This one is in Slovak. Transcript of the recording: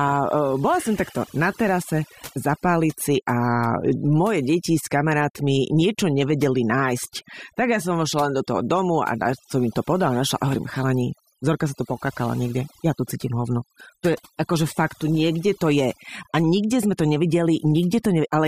e, bola som takto na terase zapáliť si a moje deti s kamarátmi niečo nevedeli nájsť. Tak ja som vošla len do toho domu a som im to podala, našla a hovorím, chalani, Zorka sa tu pokakala niekde. Ja tu cítim hovno. To je akože fakt, tu niekde to je. A nikde sme to nevideli, nikde to nevideli. Ale